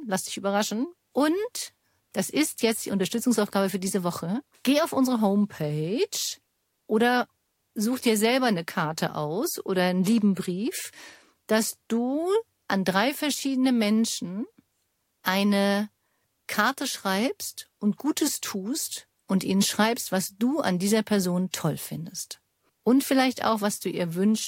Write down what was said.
lass dich überraschen, und das ist jetzt die Unterstützungsaufgabe für diese Woche. Geh auf unsere Homepage oder such dir selber eine Karte aus oder einen lieben Brief, dass du an drei verschiedene Menschen eine Karte schreibst und Gutes tust und ihnen schreibst, was du an dieser Person toll findest. Und vielleicht auch, was du ihr wünscht